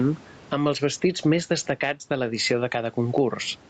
amb els vestits més destacats de l'edició de cada concurs.